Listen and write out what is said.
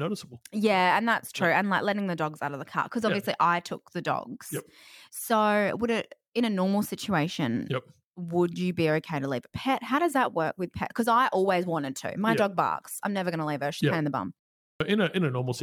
noticeable. Yeah, and that's true. Yeah. And like letting the dogs out of the car because obviously yeah. I took the dogs. Yep. So would it in a normal situation? Yep. Would you be okay to leave a pet? How does that work with pet? Because I always wanted to. My yep. dog barks. I'm never going to leave her. She's yep. in the bum. So in a in a normal